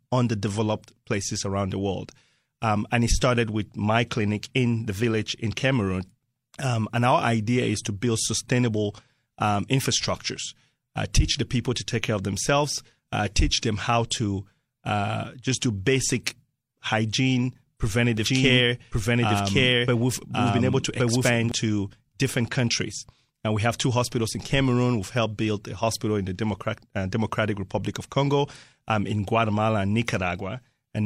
underdeveloped places around the world. Um, and it started with my clinic in the village in Cameroon. Um, and our idea is to build sustainable um, infrastructures, uh, teach the people to take care of themselves, uh, teach them how to uh, just do basic hygiene, preventative care. Um, but we've, we've been able to expand to different countries. And we have two hospitals in Cameroon. We've helped build a hospital in the Democrat, uh, Democratic Republic of Congo, um, in Guatemala and Nicaragua. And